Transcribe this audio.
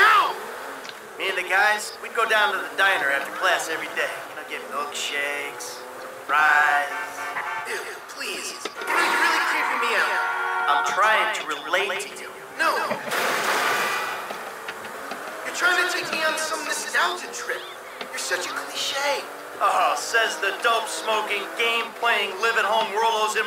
out! Me and the guys, we'd go down to the diner after class every day. You know, get milkshakes, fries... Ew, please. You know, you're really creeping me out. I'm trying to relate to you. No! You're trying to take me on some nostalgia trip. You're such a cliche. Oh, says the dope-smoking, game-playing, live-at-home world owes him